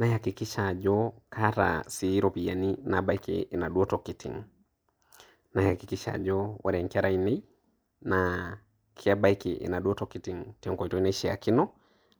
naihakikisha ajo kaata sii iropiani nabaiki naduo tokitin. Naihakikisha ajo ore inkera aainei naa kebaiki naduo tokitin te nkoitoi naishakino